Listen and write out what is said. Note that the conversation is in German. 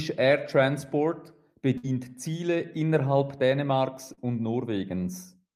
Air Transport bedient Ziele innerhalb Dänemarks und Norwegens.